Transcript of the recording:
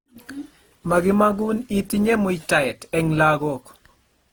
makimagun itinye muytaet eng' lagok